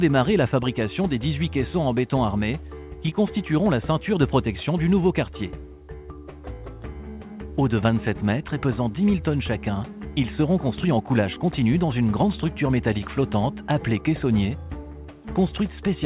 démarré la fabrication des 18 caissons en béton armé, qui constitueront la ceinture de protection du nouveau quartier. Hauts de 27 mètres et pesant 10 000 tonnes chacun, ils seront construits en coulage continu dans une grande structure métallique flottante appelée caissonnier, construite spécialement